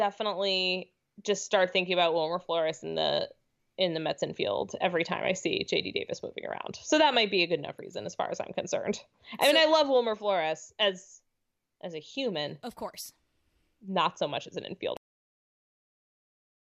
definitely just start thinking about Wilmer Flores in the in the Mets infield every time I see JD Davis moving around. So that might be a good enough reason as far as I'm concerned. I mean, I love Wilmer Flores as as a human. Of course. Not so much as an infielder.